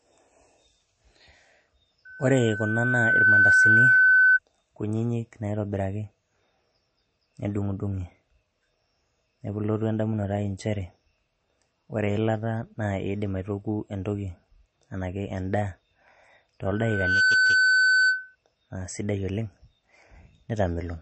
wore kuna naa ilmantasini kunyinyik naitobiraki nedung`idung`i,nelotu endamunoto ai nchere ore eilata naa eidim aitoku entoki enake endaa tooldakikani kutik naa sidai oleng nitamelon.